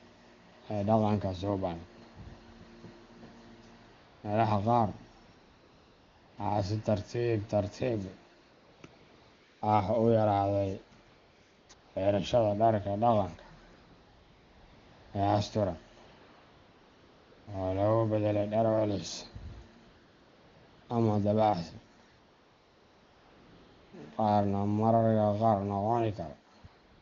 ee dhaqanka suubban. Meelaha qaar, waxaa si tartiib tartiib ah u yaraaday xirashada dharka dhaqanka ah ee asturan, oo lagu beddelay dhar culus ama dabacsan, qaarna mararka qaar noqon kara